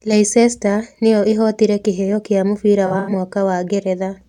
Leicester nĩyo ĩhootire kĩheo kĩa mũbira wa mwaka wa Ngeretha